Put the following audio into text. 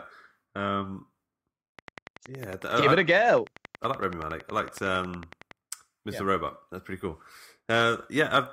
out. Um, yeah, I, give it a go. I like Rami Malek. I liked um, Mr. Yeah. Robot. That's pretty cool. Uh, yeah, I've,